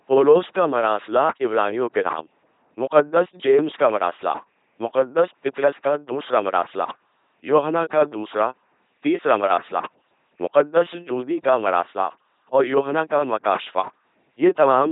پولوس کا مراسلہ عبرانیوں کے نام، مقدس جیمز کا مراسلہ، مقدس پطرس کا دوسرا مراسلہ، یوحنا کا دوسرا، تیسرا مراسلہ، مقدس جودی کا مراسلہ اور یوحنا کا مکاشفہ، یہ تمام